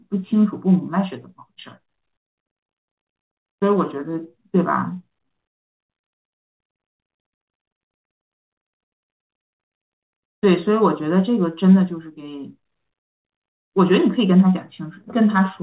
不清楚不明白是怎么回事儿，所以我觉得，对吧？对，所以我觉得这个真的就是给。我觉得你可以跟他讲清楚，跟他说